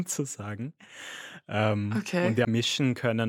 sozusagen. Ähm, okay. Und ich mischen können,